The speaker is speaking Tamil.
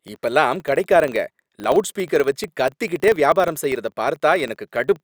இப்பல்லாம் கடைக்காரங்க லவுட்ஸ்பீக்கர வச்சு கத்திகிட்டே வியாபாரம் செய்யறத பார்த்தா எனக்கு